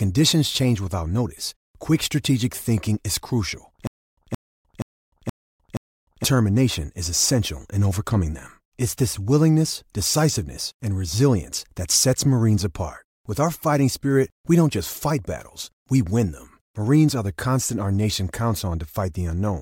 conditions change without notice, quick strategic thinking is crucial. determination is essential in overcoming them. It's this willingness, decisiveness, and resilience that sets Marines apart. With our fighting spirit, we don't just fight battles, we win them. Marines are the constant our nation counts on to fight the unknown.